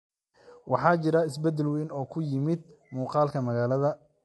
Waxaa jira isbedel weyn oo ku yimid muuqaalka magaalada.